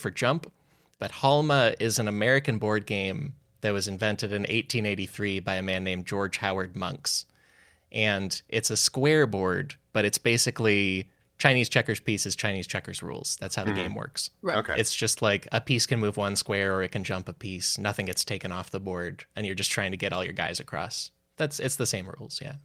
for jump, but Halma is an American board game that was invented in 1883 by a man named George Howard Monks. And it's a square board, but it's basically Chinese checkers piece is Chinese checkers rules. That's how the mm. game works. Right. Okay. It's just like a piece can move one square or it can jump a piece. Nothing gets taken off the board, and you're just trying to get all your guys across. That's it's the same rules. Yeah.